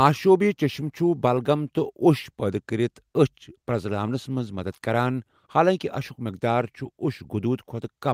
آشوب چشم چھُ بلغم تہٕ اوٚش پٲدٕ کٔرِتھ أچھ پرزلاونس منٛز مدد کران، حالانٛکہ اشُک مقدار چھِ اوٚش غدوٗد کھۄتہٕ کم